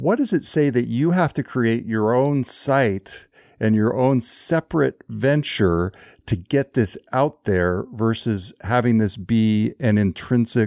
What does it say that you have to create your own site? and your own separate venture to get this out there versus having this be an intrinsic